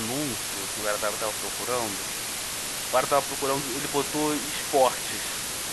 anúncio, o cara tava, tava procurando, o cara tava procurando, ele botou esportes.